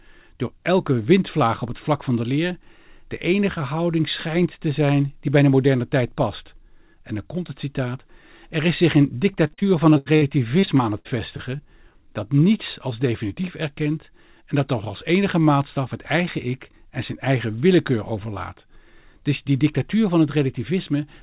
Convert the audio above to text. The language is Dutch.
door elke windvlaag op het vlak van de leer de enige houding schijnt te zijn die bij de moderne tijd past. En dan komt het citaat: Er is zich een dictatuur van het relativisme aan het vestigen, dat niets als definitief erkent en dat toch als enige maatstaf het eigen ik en zijn eigen willekeur overlaat. Dus die dictatuur van het relativisme,